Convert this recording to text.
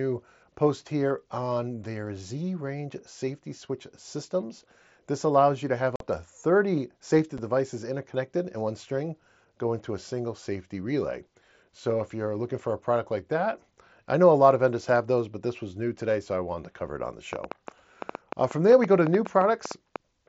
new post here on their Z-Range safety switch systems. This allows you to have up to 30 safety devices interconnected in one string going to a single safety relay. So if you're looking for a product like that, I know a lot of vendors have those, but this was new today, so I wanted to cover it on the show. Uh, from there, we go to new products